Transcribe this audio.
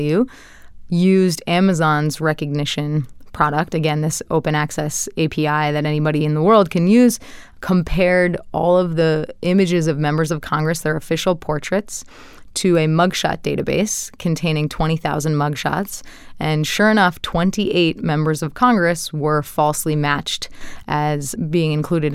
used Amazon's Rekognition product, again, this open access API that anybody in the world can use, compared all of the images of members of Congress, their official portraits, to a mugshot database containing 20,000 mugshots. And sure enough, 28 members of Congress were falsely matched as being included